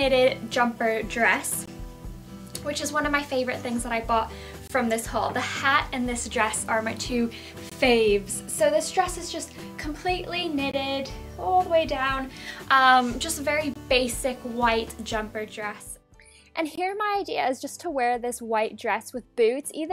knitted jumper dress, which is one of my favorite things that I bought from this haul. The hat and this dress are my two faves. So this dress is just completely knitted, all the way down. Um, just a very basic white jumper dress. And here my idea is just to wear this white dress with boots, either